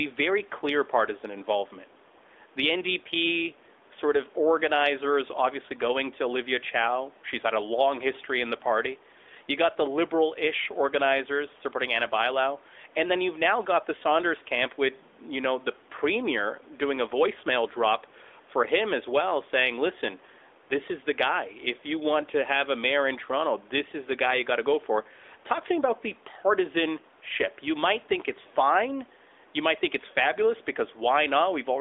the very clear partisan involvement. The NDP sort of organizers obviously going to Olivia Chow. She's had a long history in the party. You got the liberal ish organizers supporting Anna Bailao. And then you've now got the Saunders camp with, you know, the premier doing a voicemail drop for him as well, saying, listen, this is the guy. If you want to have a mayor in Toronto, this is the guy you got to go for. Talk to me about the partisanship. You might think it's fine you might think it's fabulous because why not? We've